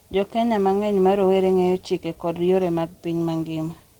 Jo Kenya mang’eny ma rowere ng’eyo chike kod yore mag piny mangima,